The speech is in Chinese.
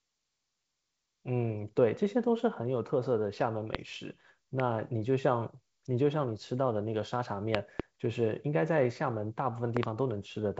嗯，对，这些都是很有特色的厦门美食。那你就像你就像你吃到的那个沙茶面，就是应该在厦门大部分地方都能吃得